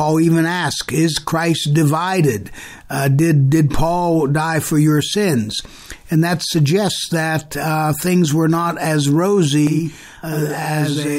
Paul even asks, "Is Christ divided? Uh, did did Paul die for your sins?" and that suggests that uh, things were not as rosy uh, as a